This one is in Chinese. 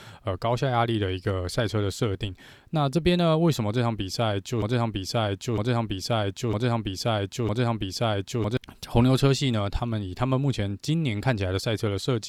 呃高下压力的一个赛车的设定。那这边呢，为什么这场比赛就红牛车系呢，他们以他们目前今年看起来的赛车的设计